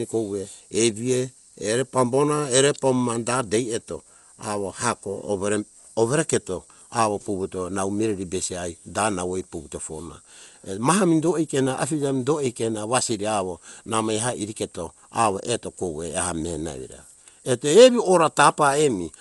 koive awo eviia pambona ere pambona pambuma da dai eto awo heako overeketo awo vuvuto nau mireri besi ai da nau eh vuvuto, eto maha mi do eh kena maha mi do eh kena wasiri awo namo eha iriketo awo eto kouve eha mena evira. Eto evi ora tapa emi